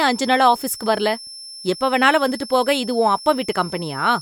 ஏன் அஞ்சு நாளா ஆபீஸுக்கு வரல? எப்ப வேணாலும் வந்துட்டு போக இது என்ன உன் அப்பன் வீட்டு கம்பெனியா?